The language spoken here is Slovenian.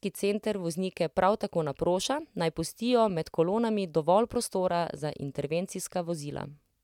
center voznike prav tako naproša, naj pustijo med kolonami dovolj prostora za intervencijska vozila.